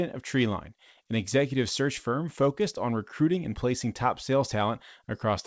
of Treeline, an executive search firm focused on recruiting and placing top sales talent across